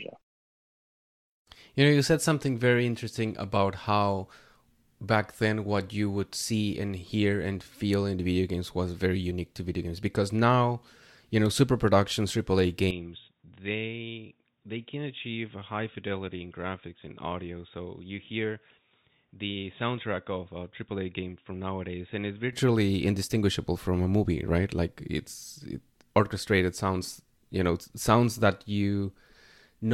You know, you said something very interesting about how back then what you would see and hear and feel in the video games was very unique to video games because now you know super productions AAA games they they can achieve a high fidelity in graphics and audio. So you hear the soundtrack of a AAA game from nowadays, and it's virtually indistinguishable from a movie, right? Like it's it orchestrated sounds, you know, sounds that you know